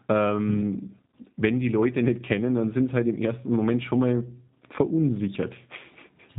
ähm, mhm. wenn die Leute nicht kennen, dann sind sie halt im ersten Moment schon mal verunsichert.